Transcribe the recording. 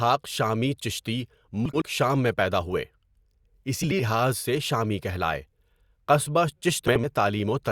شامی چِشتی ملک شام میں پیدا ہوئے۔ اسی لحاظ سے شامی کہلائے۔ قصبہ چِشت میں تعلیم و